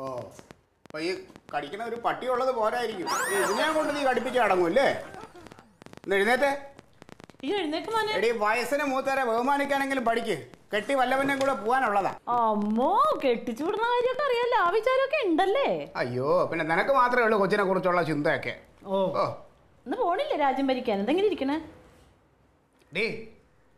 ഓ അപ്പൊ ഈ കടിക്കണ ഒരു പട്ടിയുള്ളത് ഉള്ളത് പോരായിരിക്കും ഇതിനെ കൊണ്ട് നീ കടിപ്പിച്ച് അടങ്ങൂല്ലേ ഒന്ന് എഴുന്നേറ്റേ അയ്യോ മൂത്തരെ ബഹുമാനിക്കാണെങ്കിലും പഠിക്ക് കെട്ടി വല്ലവന്റെ കൂടെ പോവാനുള്ളതാ അമ്മോ കെട്ടിച്ചു വിടുന്ന കാര്യമൊക്കെ അറിയാലോ ആ വിചാരമൊക്കെ ഉണ്ടല്ലേ അയ്യോ പിന്നെ നിനക്ക് മാത്രമേ ഉള്ളൂ കൊച്ചിനെ കുറിച്ചുള്ള ചിന്തയൊക്കെ ഓ ഒന്ന് പോണില്ലേ രാജ്യം ഭരിക്കാൻ എന്തെങ്കിലും ഇരിക്കണേ ഡേ